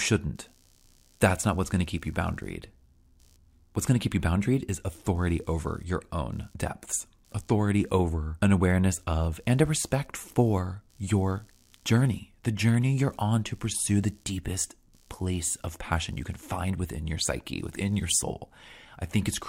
shouldn't that's not what's going to keep you boundaried. What's going to keep you boundaried is authority over your own depths, authority over an awareness of and a respect for your journey, the journey you're on to pursue the deepest place of passion you can find within your psyche, within your soul. I think it's